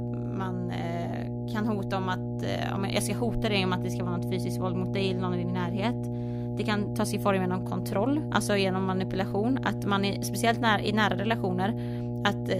man eh, kan hota om att, ja, eh, jag ska hota dig om att det ska vara något fysiskt våld mot dig eller någon i din närhet. Det kan ta sig form genom kontroll, alltså genom manipulation, att man är, speciellt när, i nära relationer, att